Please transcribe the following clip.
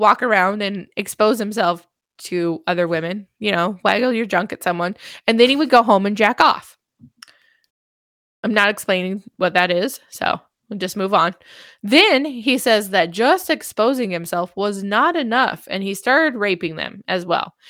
walk around and expose himself to other women, you know, waggle your junk at someone, and then he would go home and jack off. I'm not explaining what that is, so we'll just move on. Then he says that just exposing himself was not enough, and he started raping them as well.